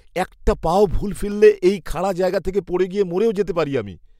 একটা পাও ভুল ফেললে এই খাড়া জায়গা থেকে পড়ে গিয়ে মরেও যেতে পারি আমি।